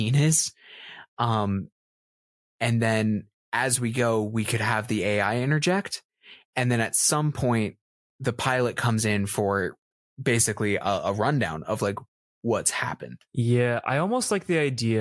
is. Um and then as we go, we could have the AI interject. And then at some point, the pilot comes in for basically a, a, rundown of like what's happened. Yeah, I almost like the idea